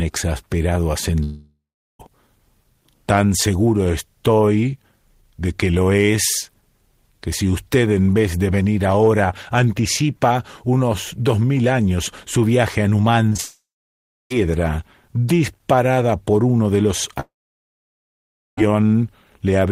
exasperado acento Tan seguro estoy de que lo es, que si usted en vez de venir ahora anticipa unos dos mil años su viaje a Numancia, piedra, disparada por uno de los Escipión, le